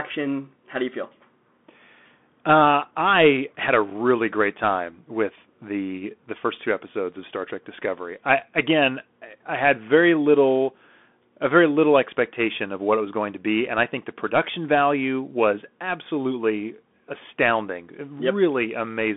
reaction. How do you feel? Uh, I had a really great time with the the first two episodes of Star Trek Discovery. I again, I had very little a very little expectation of what it was going to be, and I think the production value was absolutely astounding. Yep. Really amazing